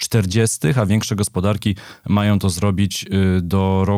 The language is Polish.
40 a większe gospodarki mają to zrobić y, do